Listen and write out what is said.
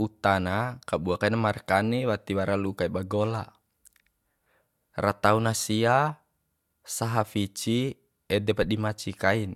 uta na kabua kaina markani wati wara lu'u kaiba gola ra tauna sia saha fici edepa di maci kain